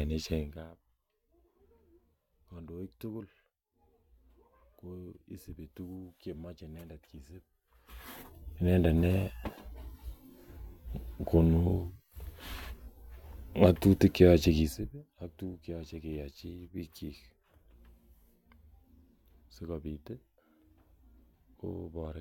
en ichek ng'ab kondoik tugul isibi tuguk chemoche inendet kisib, inendet negonu ng;atutik cheyoche kisib ak tuguk cheyoche keyochi biik chik, asikobit koborgee